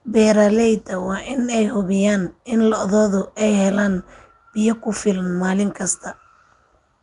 Beeralayda waa in ay hubiyaan in lo'doodu ay helaan biyo ku filan maalin kasta.